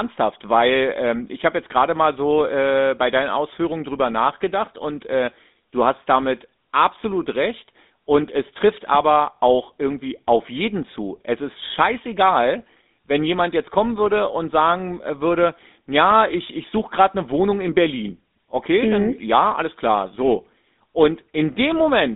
ernsthaft, weil ähm, ich habe jetzt gerade mal so äh, bei deinen Ausführungen drüber nachgedacht und äh, du hast damit absolut recht. Und es trifft aber auch irgendwie auf jeden zu. Es ist scheißegal, wenn jemand jetzt kommen würde und sagen würde, ja, ich, ich suche gerade eine Wohnung in Berlin. Okay, mhm. dann ja, alles klar, so. Und in dem Moment,